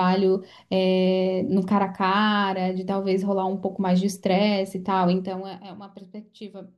trabalho eh, no cara a cara, de talvez rolar um pouco mais de estresse e tal. Então, é, é uma perspectiva